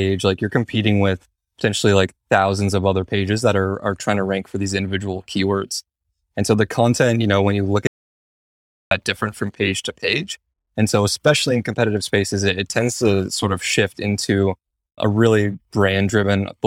page. Like you're competing with potentially like thousands of other pages that are, are trying to rank for these individual keywords. And so the content, you know, when you look at that different from page to page. And so, especially in competitive spaces, it, it tends to sort of shift into a really brand driven,